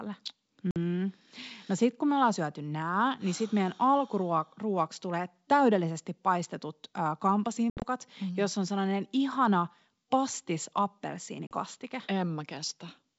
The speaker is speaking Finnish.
Mm. No sitten kun me ollaan syöty nää, niin sitten meidän alkuruoksi tulee täydellisesti paistetut äh, kampasimpukat, mm. jos on sellainen ihana pastis appelsiinikastike. En mä kestä.